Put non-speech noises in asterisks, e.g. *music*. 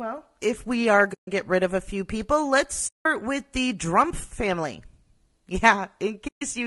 Well, if we are going get rid of a few people, let's start with the Drumpf family. *laughs* Yeah, in case you